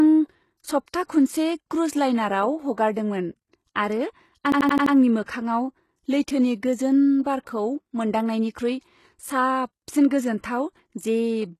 सप्था खुनसे क्रुज लाइनाराव हगारदोंमोन, आरो आंनि मोखांआव लैथोनि गोजोन बारखौ मोनदांनायनिख्रुइ साबसिन गोजोनथाव जेबो